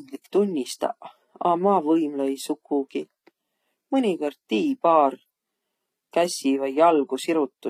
Piinlik tunnistaq, a ma võimlõ-i sukugiq. Mõnikõrd tii paar kässi vai jalgu sirutust